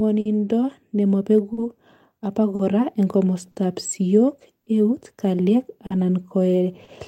ngwonindo nemobeku, abakora en komostab siyook, eut, keliek anan